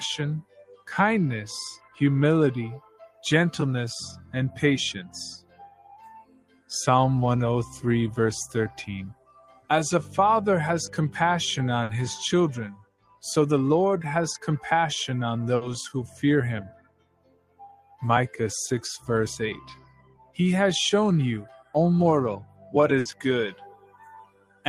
kindness, humility, gentleness, and patience. Psalm 103, verse 13. As a father has compassion on his children, so the Lord has compassion on those who fear him. Micah 6, verse 8. He has shown you, O mortal, what is good.